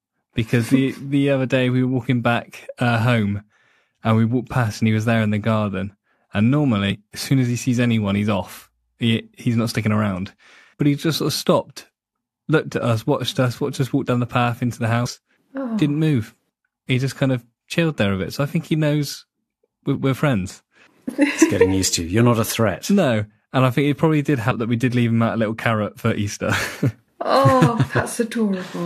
because the the other day we were walking back uh, home and we walked past and he was there in the garden. And normally, as soon as he sees anyone, he's off. He, he's not sticking around. But he just sort of stopped, looked at us, watched us, watched us walk down the path into the house, oh. didn't move. He just kind of chilled there a bit. So I think he knows we're, we're friends. It's getting used to. You're not a threat. No. And I think it probably did help that we did leave him that a little carrot for Easter. oh, that's adorable.